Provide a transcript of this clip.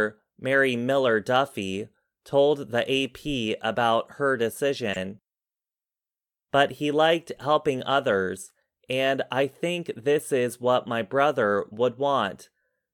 Mary Miller Duffy, told the AP about her decision. But he liked helping others and I think this is what my brother would want.